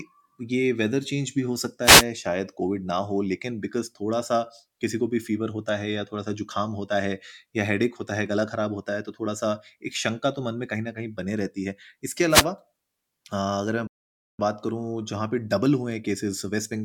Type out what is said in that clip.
ये weather change भी हो सकता है शायद कोविड ना हो लेकिन बिकॉज थोड़ा सा किसी को भी फीवर होता है या थोड़ा सा जुकाम होता है या हेडेक होता है गला खराब होता है तो थोड़ा सा एक शंका तो मन में कहीं ना कहीं बने रहती है इसके अलावा अगर मैं बात करूं जहां पे डबल हुए हैं केसेस वेस्ट